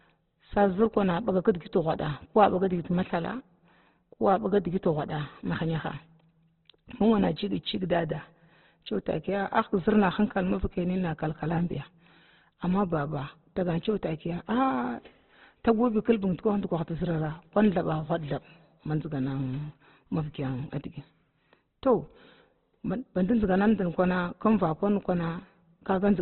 sas zər kuna baga kidgit guda ko abga digit ma thala ko abaga digit guda mahnaha min wane cigit cig daada cewa takiya agg zərana hinkalin man vakai nina kal kalan biya, amma baba atagancewa takiya aah tagwa bi kilbi dukwah dukwah tizərya kun thaba gud thaba ma zigana nan mafgan thab, to badig ganamdi kuna vakwana kuna kaga